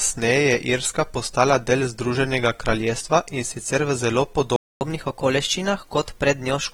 kasneje je Irska postala del Združenega kraljestva in sicer v zelo podobnih okoliščinah kot pred njo